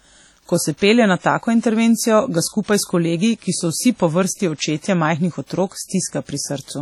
Ko se pelje na tako intervencijo, ga skupaj s kolegi, ki so vsi po vrsti očetje majhnih otrok, stiska pri srcu.